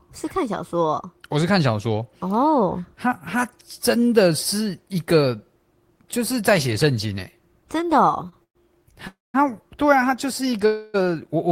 是看小说，我是看小说哦。他他真的是一个，就是在写圣经呢。真的。他对啊，他就是一个，我我